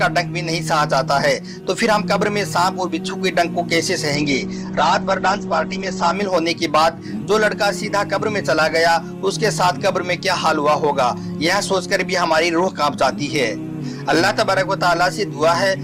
का डंक भी नहीं सहा जाता है तो फिर हम कब्र में सांप और बिच्छू के डंक को कैसे सहेंगे रात भर डांस पार्टी में शामिल होने के बाद जो लड़का सीधा कब्र में चला गया उसके साथ कब्र में क्या हाल हुआ होगा यह सोचकर भी हमारी रूह कांप जाती है अल्लाह तबारक व से दुआ है